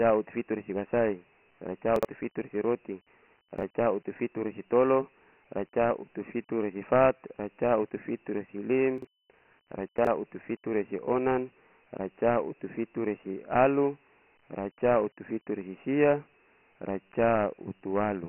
racautufiturasikasai, sacautufiturasiroti, racautufituraasitolu, racautufirurasifat. racautufiturasilim, racautufiturasionan, racautufituresifitu, racautufiturasialu, racautusirurasisia, racautualu,